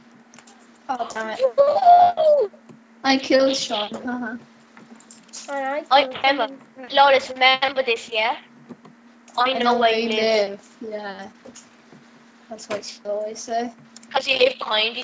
Oh, damn it. I killed Sean. Uh-huh. I, remember. Lotus, remember this, yeah? I, I know, know, where you live. live. Yeah. That's what she always say. Because you live behind each